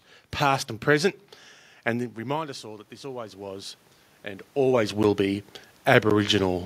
past and present, and remind us all that this always was and always will be Aboriginal